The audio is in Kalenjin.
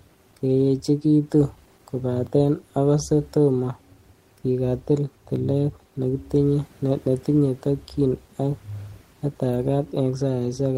keyechekituu, kobaten ogose tome kikatil tilet netinye tokyin ak netegat en saisiek